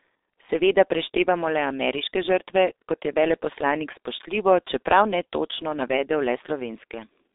Seveda preštevamo le ameriške žrtve, kot je veleposlanik spoštljivo, čeprav netočno, navedel le slovenske.